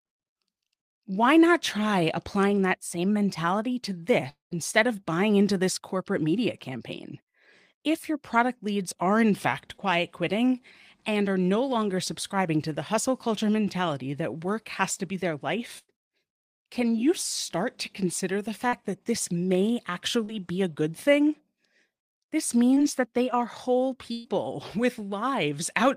Why not try applying that same mentality to this instead of buying into this corporate media campaign? If your product leads are in fact quiet quitting and are no longer subscribing to the hustle culture mentality that work has to be their life, can you start to consider the fact that this may actually be a good thing? This means that they are whole people with lives